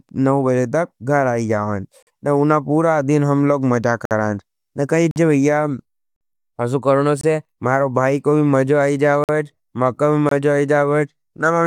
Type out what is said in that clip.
नों बजे तक घर आवाच, ना औ पूरा दिन हम मज़ा करत। ना कई जा ऐसो कर्णो से, महरो भाई के भी मजे आई जवाच। महरे भी मज़ा आयी